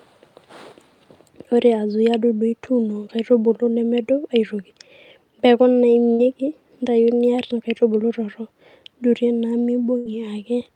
ore azuia dudui, tuuno inkaitubulu nemedup aitoki, mbekun naimieki, ntayu niar nkaitubulu torrok, durie naa mibungie ake